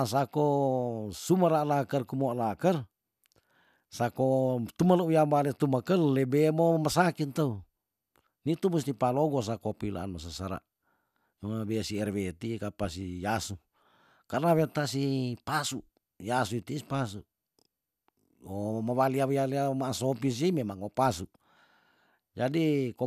sako sumera laker kumoo laker sako tumelu wiam bale tumekel lebe mou mesa akinteu nitu mesti pa logo sako peilaan masesera bia si rw ti ka apa si asu karna weta si pasu wi asu tiis pasu oh mewali iya wia la maa sopi si memang mo pasuk jadi ko